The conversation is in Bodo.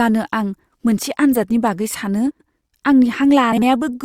आं मोनसे आनजादनि बागै सानो, आंनि हां लानायाबो